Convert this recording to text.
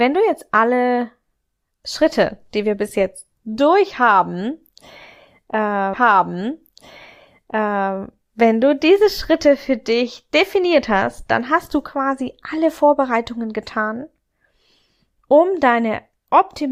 wenn du jetzt alle Schritte, die wir bis jetzt durchhaben, äh, wenn du diese Schritte für dich definiert hast, dann hast du quasi alle Vorbereitungen getan um deine